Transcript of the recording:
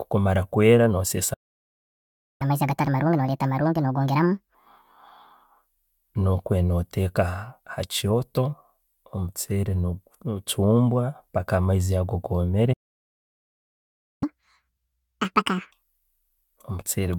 Okumara kweera, no sensa amaizi agatali marungi no'gongeramu niikwe no'teeka hakyooto. Omucheere ne'guchumbwa mpaka amaiizi ago gomere paka omuceere